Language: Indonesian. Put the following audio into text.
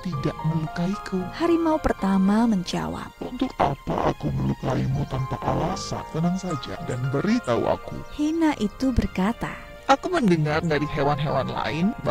tidak melukaiku. Harimau pertama menjawab, Untuk apa aku melukaimu tanpa alasan? Tenang saja dan beritahu aku. Hina itu berkata, Aku mendengar dari hewan-hewan lain